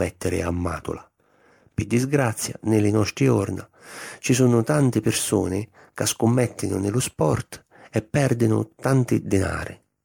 scummèttiri ammàtula. Pi disgrazia, nni li nostri jorna, ci sunnu tanti pirsuni ca scummèttinu nni lu sport e pèrdinu tanti dinari.